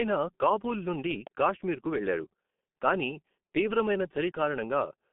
ఆయన కాబూల్ నుండి కాశ్మీర్కు వెళ్ళారు, కాని తీవ్రమైన చలి కారణంగా